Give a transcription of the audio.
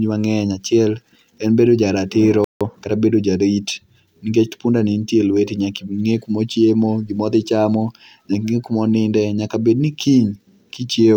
mang'eny achiel en bedo ja ratiro, kata bedo jarit nikech pundani nitie elweti nyaka ing'e kuma odhiye, gima odhi chamo gi gik moninde. Nyaka bed ni kiny kichiew